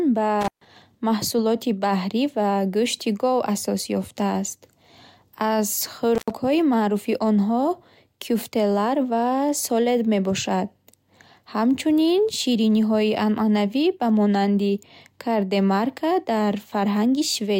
ба маҳсулоти баҳрӣ ва гӯшти гов асос ёфтааст. Аз хӯрокҳои маъруфи онҳо кюфтеллар ва солед мебошад. Ҳамчунин, шириниҳои анъанавӣ ба монанди кардэмарка дар фарҳанги шведӣ